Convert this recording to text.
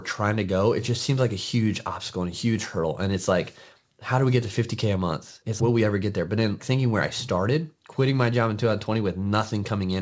trying to go, it just seems like a huge obstacle and a huge hurdle. And it's like, how do we get to 50K a month? It's will we ever get there? But then thinking where I started, quitting my job in 2020 with nothing coming in